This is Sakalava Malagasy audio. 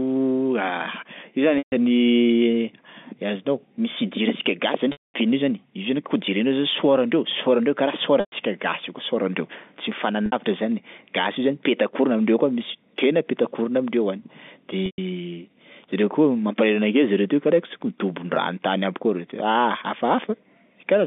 moa io zany anisan'ny azonao misy idirantsika gasy zany Philippines io zany e, izy io ny koa jerenao zao s 么 randreo, s 么 randreo karaha s 么 rantsika gasy io koa s 么 randreo. Tsy mifanalavitra izany e, gasy izy io zany petak'orona amindreo any koa misy tena petak'orona amindreo any, de zareo koa mampalahelo anakay zareo teo karaha tsy ko dobon-drano tany aby koa reo, ah! Hafahafa, karaha